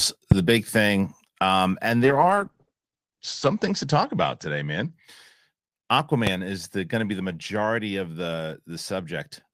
the big thing. Um, and there are some things to talk about today, man. Aquaman is going to be the majority of the the subject.